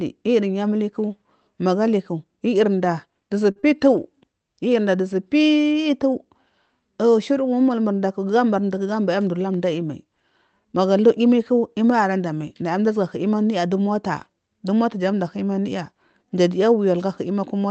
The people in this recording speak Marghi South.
ali iri yamula ku magu aluku inuda dizupitu innda dizupectu shudu ngu umulu nnda ga aɓaya mdu mduri walari mdu ayimal magu aluku iyimi avanda mai naya azuwa hu imi du mota du mota jan du mdu ahu iyimi anuya jan diya awi ara hu umota